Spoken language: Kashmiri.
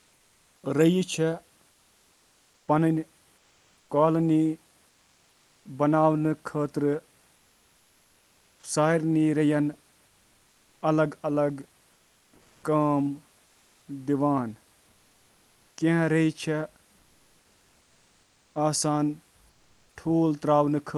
چیونٹہٕ چِھ اکہٕ عملہٕ ذریعہٕ نوآبادیات کران یتھ کالونی فاؤنڈنگ ونان چِھ۔ اتھ منٛز چُھ عام طور پٲنٹھ اکھ میٹیڈ ملکہ اکھ نوٚو آسہٕ قٲئم کران، ٹھوٗل تراوان، تہٕ کارکنن